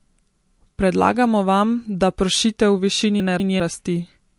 Predlagamo vam, da pršite v višini njene rasti.